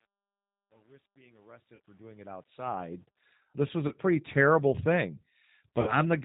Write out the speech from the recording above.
bathroom or risk being arrested for doing it outside. This was pretty terrible thing. But I'm the